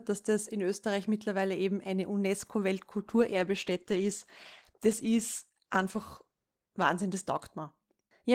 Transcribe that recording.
hat, dass das in Österreich mittlerweile eben eine UNESCO-Weltkulturerbestätte ist. Das ist einfach Wahnsinn, das taugt mir. Ja,